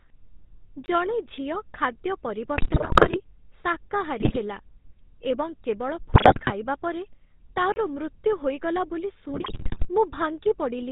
ଜଣେ ଝିଅ ଖାଦ୍ୟ ପରିବର୍ତ୍ତନ କରି ଶାକାହାରୀ ହେଲା, ଏବଂ କେବଳ ଫଳ ଖାଇବା ପରେ ତା'ର ମୃତ୍ୟୁ ହୋଇଗଲା ବୋଲି ଶୁଣି ମୁଁ ଭାଙ୍ଗି ପଡ଼ିଲି।